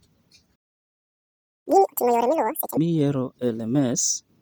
Gini oting'o yore miluwo seche miyiero LMS